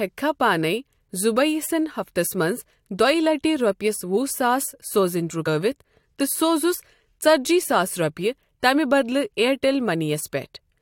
ہیکِہ کھہ پانٕے زُبیَٖسن ہفتس منٛز دۄیہِ لٹہ رۄپیَس وُہ ساس سوزٕنۍ رُکٲوِتھ تہٕ سوزُس ژتجی ساس رۄپیہِ تمِہ بدلہٕ اِیَرٹیٚل مٔنی یَس پیٹھ؟